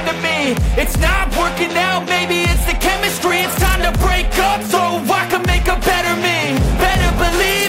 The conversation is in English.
it's not working out, maybe